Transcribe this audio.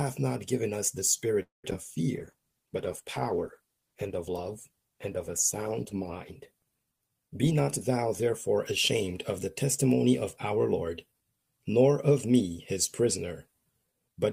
hath not given us the spirit of fear, but of power, and of love, and of a sound mind. Be not thou therefore ashamed of the testimony of our Lord, nor of me his prisoner, but